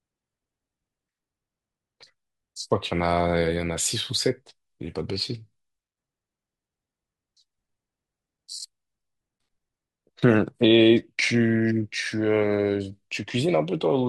Je crois qu'il y en a, il y en a six ou sept. Je dis pas de bêtises. Hmm. Et tu, tu, euh, tu cuisines un peu, toi, ou